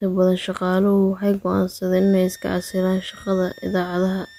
Inta badan shaqaaluhu waxay go’aansadeen inay iska casilaan shaqada idaacadaha.